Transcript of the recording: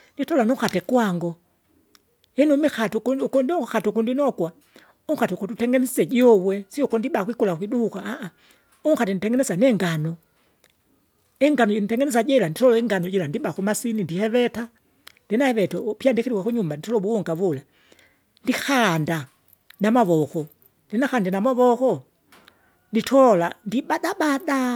nditula nunkate kwangu, lino imikate ukundu ukundu unkate ukundinokwa, unkate ukutungenise jiuwe sio ukundibakwe ikula kwiduka. Unkate ntengenesa nengano, ingano jintengenesa jira ntrole ingano jira ndiba kumasini ndiheveta, ndinahevete, ndinaheveta upyandikiliwe kunymba ntulube unga vula. Ndikanda, namavoko, ndinakande namavoko, nditola, ndibadabada